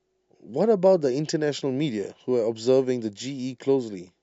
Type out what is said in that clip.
what about the International media who are observing the G E closely